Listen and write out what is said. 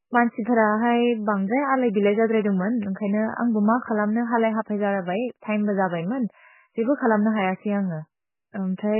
मन्सि फर है, बन्ग्द्र है, अलै बिलै ज त्रैदुन्ग् मन्, न्ग्कैन अन्ग् बुम खलम्न हलै हल्फ् हैजर बै, तिमे ब ज बै मन्, जेब खलम्न है असे अन्ग। म्प्रए